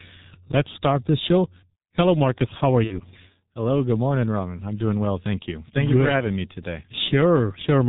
Let's start this show. Hello, Marcus. How are Hello, good morning, Raman. I'm doing well, thank you. Thank Great. you for having me today. Sure, sure,